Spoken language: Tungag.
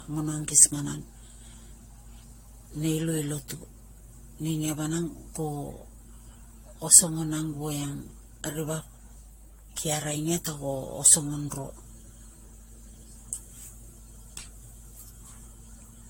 ngono ankisinganan nei lui i lotu. Ninia vanang ko osongon ang voiang ri vap ki arai nia ta ko osongon.